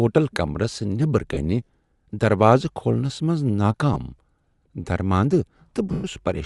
hotel کمرس number كَنہِ دروازٕ کھولنس منٛز ناکام درماندٕ تہٕ بہٕ چُھس